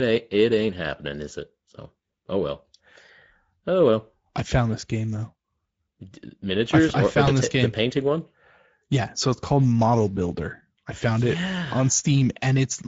ain't it ain't happening, is it? So oh well, oh well. I found this game though. D- miniatures. I, f- I or, found or the, this game. The painting one. Yeah, so it's called Model Builder. I found it yeah. on Steam, and it's